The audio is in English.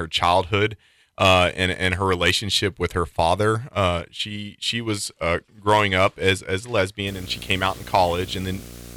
her childhood uh, and and her relationship with her father. Uh, she she was uh, growing up as as a lesbian, and she came out in college, and then